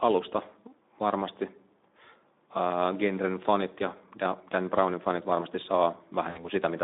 alusta varmasti äh, genren fanit ja Dan Brownin fanit varmasti saa vähän kuin sitä, mitä